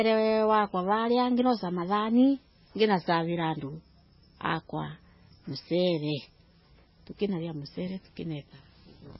wakwa varia nginosa mathani ngina savira andu akwa mucele tunalia mucele tugekara